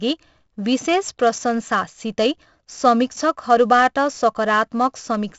विशेष प्रशंसासितै समीक्षकहरूबाट सकारात्मक